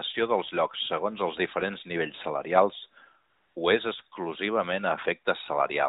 dels llocs segons els diferents nivells salarials ho és exclusivament a efectes salarials.